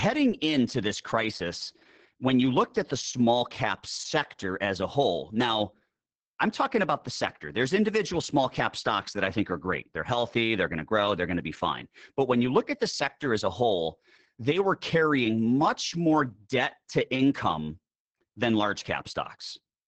Heading into this crisis, when you looked at the small cap sector as a whole, now I'm talking about the sector. There's individual small cap stocks that I think are great. They're healthy, they're going to grow, they're going to be fine. But when you look at the sector as a whole, they were carrying much more debt to income than large cap stocks.